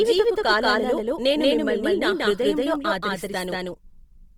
జీవితపు కాలాలలో, నేను మిమ్మల్ని నా హృదయంలో ఆదరిస్తాను.